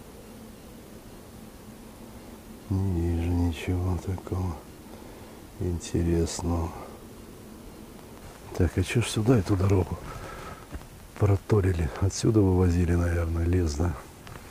Интересно. Так, а что ж сюда эту дорогу проторили? Отсюда вывозили, наверное, лес, да?